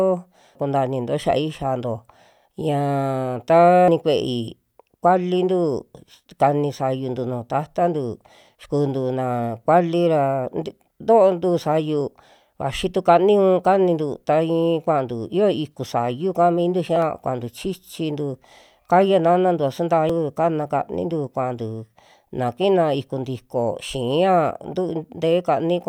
kuntaa ininto xi'ai xianto ñaa ta kani kue'ei kualintu kani sayuntu nuju taatantu, xikuntu naa kuali ra t- toontu sayu vaxi tu kani u'un kanintu ta i'i kuantu yo iku saáyu ka'a mintu xia, kuantu chichintu kaya nanantu'a santaña kana kanintu kuantu, naa kina iku ntiko xi'iña tu- tee kani